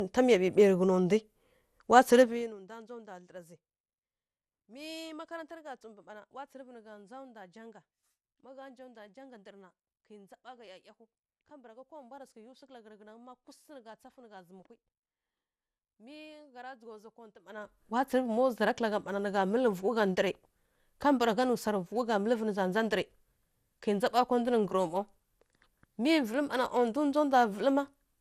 miya bǝyǝ tǝ ghǝna ko ndǝ tagha gisi tǝ ghǝnǝ ndǝ nja tlǝr mǝ makarata ri gha tsu mɓǝ mma na wa tsǝrǝvǝ nǝ gha nja nda jaga kǝ ja ɓa gha iyayaghǝw kwisi nǝ gha tsafǝ nǝ gha zǝm wuyi mǝ gha ra jigha zǝyǝ kudyǝ nǝ gha mǝl vugha ndǝr kabargha nǝ swari vugha mǝlvǝ nǝ zǝ nja ndǝr kǝ nja mba mbwa nǝ nggarǝw mǝ vǝli ma na a